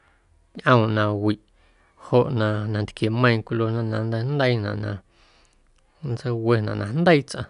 Ñꞌoom nawiꞌ joꞌ na natquiemeiiⁿ cwiluena na nnteijndeiinaꞌ na nntseiwenaꞌ na jndeii tsꞌaⁿ.